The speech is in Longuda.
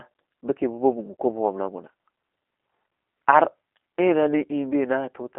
bike babu gu kwabawamna a muna ar ein nani einbe na tutah